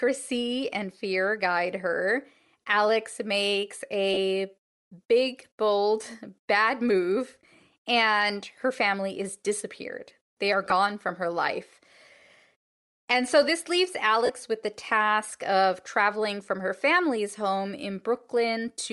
secrecy and fear guide her, Alex makes a big, bold, bad move, and her family is disappeared. They are gone from her life. And so this leaves Alex with the task of traveling from her family's home in Brooklyn